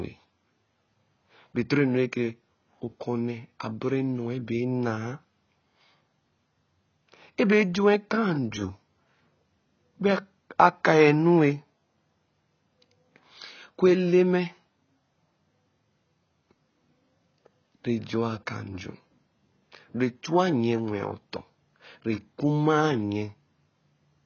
wɛ. Bɛ toro enu rɛkɛ ɔkɔnɛ aburu bɛ nɔe bɛ enaa. Ebe-e jue akaa nju bɛ akaa enu wɛ. Oku Eleme rɛ jua akaa nju. rɛ chua nnyɛ wɛ-an ɔtɔ, rɛ kuma nyɛ.